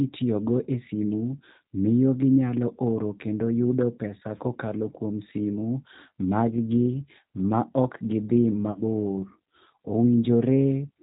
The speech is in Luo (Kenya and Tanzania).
itiyogo esimu, miyo ginyalo oro kendo yudo pesa kokalo kuom simu mag gi maok gidhi mabor. Owinjore